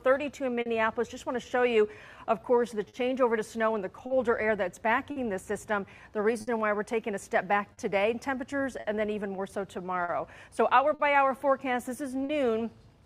32 in Minneapolis. Just want to show you, of course, the changeover to snow and the colder air that's backing this system. The reason why we're taking a step back today temperatures and then even more so tomorrow. So hour by hour forecast, this is noon.